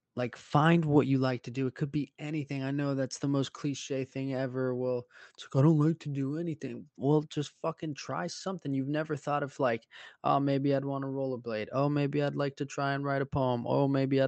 like find what you like to do it could be anything i know that's the most cliche thing ever well it's like i don't like to do anything well just fucking try something you've never thought of like oh maybe i'd want to rollerblade oh maybe i'd like to try and write a poem oh maybe i'd